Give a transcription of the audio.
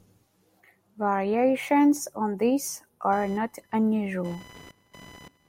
Variations on this are not unusual.